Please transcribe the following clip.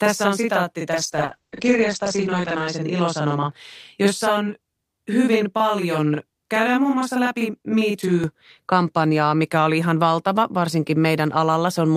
Tässä on sitaatti tästä kirjastasi Noitanaisen ilosanoma, jossa on hyvin paljon käydään muun muassa läpi Me Too-kampanjaa, mikä oli ihan valtava, varsinkin meidän alalla. Se on